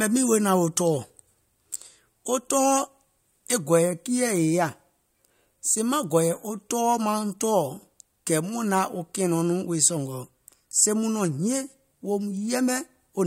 wiìŋ weè naȧŋ wo tɔɔɔ̀, wo tɔɔ, e gɔ̀ɔ̀yɛ̀ kiiɛ̀ è yaȧ, sèè maŋ gɔ̀ɔ̀yɛ wo tɔɔ mauŋ tɔɔ̀ kɛ̀ muȧŋ naŋ yaȧ wo kɛ̀ɛ̀nɛuŋ nɔɔ̀ŋ wèè sɔ̀ngɔ̀ sèè mùŋ nɔ̀ŋ hinie woum yɛmɛ̀ wo